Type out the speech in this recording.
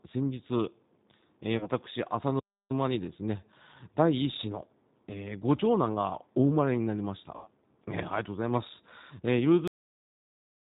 先日、え私浅沼にですね第一子の、えー、ご長男がお生まれになりました、えー、ありがとうございます、えー、いろいろと